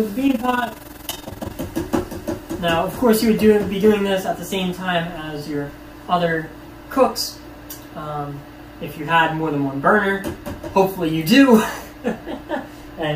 the bean pot. Now, of course, you would do, be doing this at the same time as your other cooks. Um, if you had more than one burner, hopefully you do. and